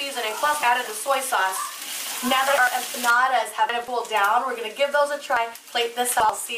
seasoning. Plus, added the soy sauce. Now that empanadas have cooled down, we're going to give those a try. Plate this up see